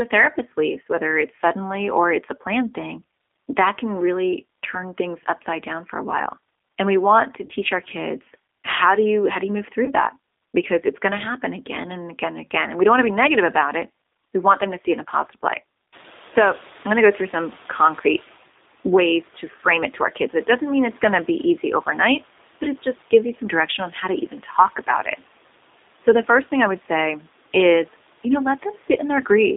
the therapist leaves, whether it's suddenly or it's a planned thing, that can really turn things upside down for a while. And we want to teach our kids how do you how do you move through that? Because it's going to happen again and again and again. And we don't want to be negative about it. We want them to see it in a positive light. So, I'm going to go through some concrete ways to frame it to our kids. It doesn't mean it's going to be easy overnight, but it just gives you some direction on how to even talk about it. So the first thing I would say is, you know, let them sit in their grief.